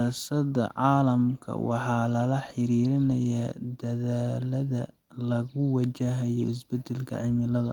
Siyasadda caalamka waxaa lala xiriirinayaa dadaallada lagu wajahayo isbeddelka cimilada.